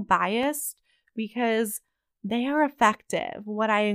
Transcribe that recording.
biased because they are effective, what I